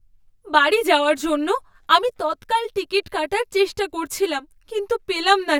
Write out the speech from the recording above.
বাড়ি যাওয়ার জন্য আমি তৎকাল টিকিট কাটার চেষ্টা করছিলাম কিন্তু পেলাম না